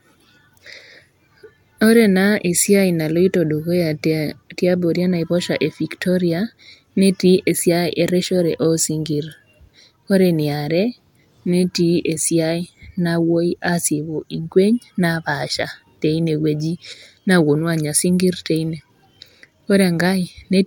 Ore naa esiai naloito dukuya tiabori enaiposha e Victoria, netii esiai ereshore oo isinkir. Ore ene are netii esiai napuoi aasipu inkweny napaasha teine wueji naapuonu aanya isinkir teine, ore enkai netii